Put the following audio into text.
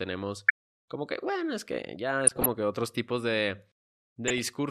tenemos como que, bueno, es que ya es como que otros tipos de, discursos